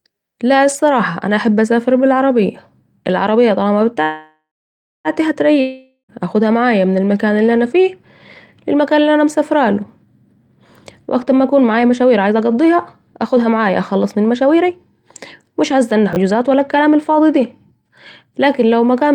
لا الصراحه احب اسافر بالعربيه …العربيه طالما بتاعتي هتريحني اخدها معايا من المكان اللي انا فيه للمكان اللي انا مسافره ليه... وقت ما اكون معايا مشوار عايزة اقضيه اخدها معايا اخلص مش مشواري مش هستني حجزات و الكلام الفاضي ده…لكن لو مكان